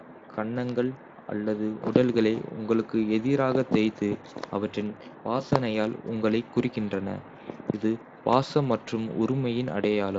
கன்னங்கள் அல்லது உடல்களை உங்களுக்கு எதிராகத் தேய்த்து, அவற்றின் வாசனையால் உங்களைக் குறிக்கின்றன. இது பாசம் மற்றும் உரிமையின்